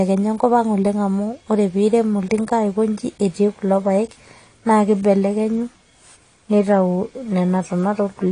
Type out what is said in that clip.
enkop oleng amu, ore pee eorem oltinka aikoji etii kulo paek, naa kibelekenyu notau nena tonat oo kulie